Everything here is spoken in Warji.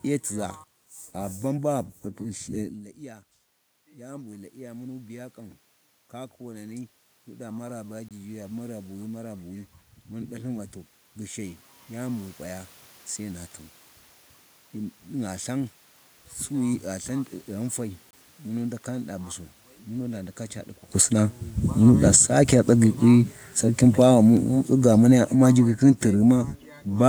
p’iyatiʒa, gha ban ba ghi La’iya, yani bu ghi La’iya muna biya, ƙan kakawanani yaɗa gma maraba jijiya, marabuwi marabuwi, mum ɗalthin gma, to gyishai yani bu ghi p'aya, sai hyina tau, gha Lthan Suwiyi, gha Lthan ɗi ghanfai, mun ndaka mun ɗa busau muna ɗa ndaka taɗi kukusina, munɗa busau muna ɗa ndaka taɗi kukusina, munɗa sakya tsagyi kwi sarkain pawa, mun tsiga muniya u'ma tigyi khin tirghuma babu